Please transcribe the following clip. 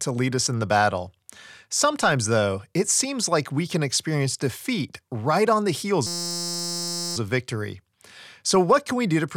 to lead us in the battle. Sometimes, though, it seems like we can experience defeat right on the heels of victory. So, what can we do to